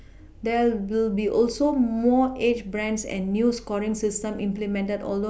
there will be more age brands and new scoring system implemented although